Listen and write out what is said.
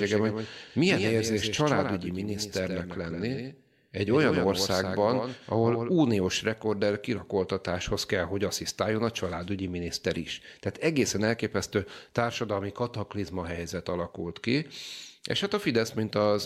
lehetőségem, hogy milyen érzés családügyi miniszternek lenni, egy olyan országban, ahol uniós rekorder kirakoltatáshoz kell, hogy asszisztáljon a családügyi miniszter is. Tehát egészen elképesztő társadalmi kataklizma helyzet alakult ki, és hát a Fidesz, mint az